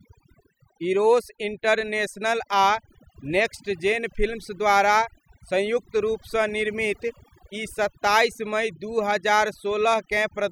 Eros International आ Next Gen Films द्वारा संयुक्त रूपसँ निर्मित, ई सत्ताइस मइ दू हजार सोलहकेँ